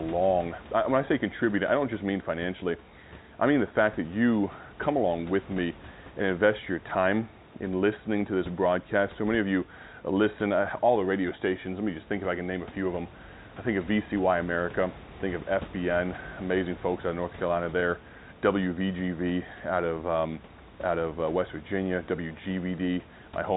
along. When I say contributing, I don't just mean financially. I mean the fact that you come along with me and invest your time in listening to this broadcast. So many of you uh, listen, uh, all the radio stations, let me just think if I can name a few of them. I think of VCY America, think of FBN, amazing folks out of North Carolina there, WVGV out of um, out of uh, West Virginia, WGVD, my home